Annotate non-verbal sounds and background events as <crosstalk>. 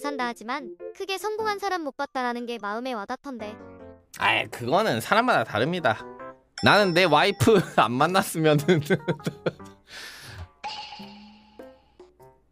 산다 하지만 크게 성공한 사람 못 봤다라는 게 마음에 와닿던데 아 그거는 사람마다 다릅니다 나는 내 와이프 <laughs> 안 만났으면은 <laughs>